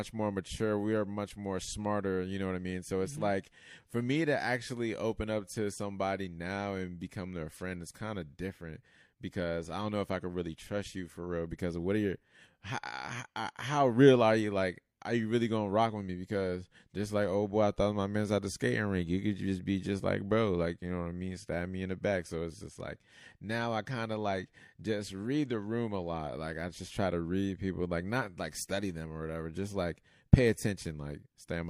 more mature. We are much more smarter. You know what I mean? So it's mm-hmm. like for me to actually open up to somebody now and become their friend is kind of different because I don't know if I could really trust you for real because what are your how, how real are you like are you really gonna rock with me? Because just like oh boy, I thought my man's at the skating rink. You could just be just like bro, like you know what I mean, stab me in the back. So it's just like now I kind of like just read the room a lot. Like I just try to read people, like not like study them or whatever, just like pay attention, like stay on